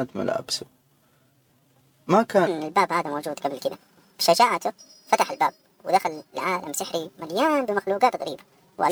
ملابسه. ما كان الباب هذا موجود جبل كدا، بشجاعته، فتح الباب ودخل لعالم سحري مليان بمخلوقات غريبة،